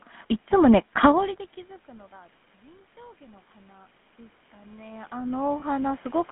いつもね、香りで気づくのが、人長毛の花ですかね。あのお花、すご